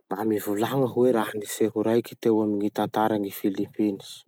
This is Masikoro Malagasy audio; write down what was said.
Mba mivolagna hoe raha-niseho raiky teo amy gny tantaran'i Philippines?